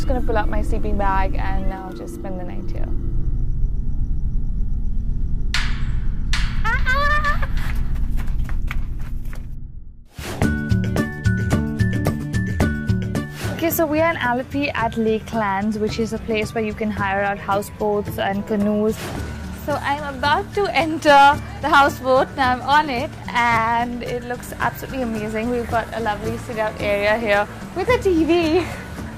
gonna pull up my sleeping bag and now just spend the night here. Okay, so we are in Alleppey at Lands, which is a place where you can hire out houseboats and canoes. So I'm about to enter the houseboat. and I'm on it and it looks absolutely amazing. We've got a lovely sit-out area here with a TV.